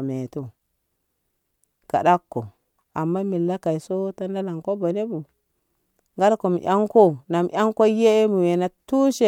metu kaɗakko amma milla kai so ko lalanko boda bu ngalko mi anko nam an koiye bu wane tushe